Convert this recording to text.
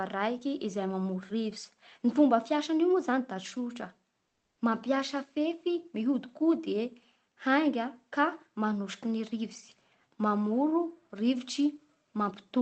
raiky izay mamoro rivotsy. Ny fomba fiasan'io moa zany da tsotra: mampiasa fefy mihodikody e hainga ka manosiky ny rivotsy, mamoro rivotry mampitony.